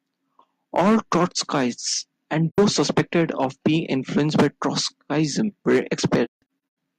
All Trotskyists, and those suspected of being influenced by Trotskyism, were expelled.